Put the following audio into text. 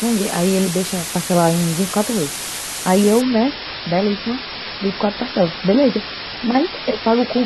Samsung, aí ele deixa parcelar em 24 vezes. Aí eu, né, belíssima, 24 parcelas, beleza. Mas eu pago com.